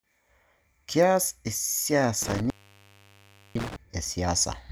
Keas isiasani esiasa